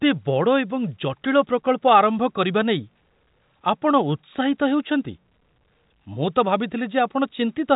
ବଡ଼ ଏବଂ ଜଟିଳ ପ୍ରକଳ୍ପ ଆରମ୍ଭ କରିବା ନେଇ ଆପଣ ଉତ୍ସାହିତ ହେଉଛନ୍ତି? ମୁଁ ତ ଭାବିଥିଲି ଯେ ଆପଣ ଚିନ୍ତିତ